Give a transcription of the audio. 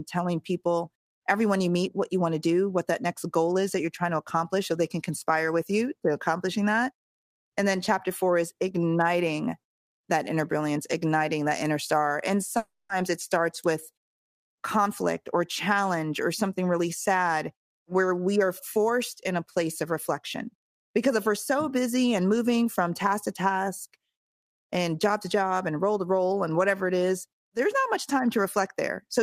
telling people everyone you meet what you want to do, what that next goal is that you're trying to accomplish so they can conspire with you to accomplishing that. And then chapter four is igniting that inner brilliance, igniting that inner star. And sometimes it starts with conflict or challenge or something really sad where we are forced in a place of reflection. Because if we're so mm. busy and moving from task to task and job to job and role to role and whatever it is, there's not much time to reflect there. So